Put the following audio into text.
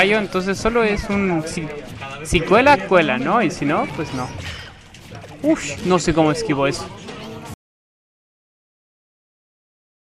rayo, entonces solo es un... Si, cuela, cuela, ¿no? Y si no, pues no. Uf, no sé cómo esquivo eso.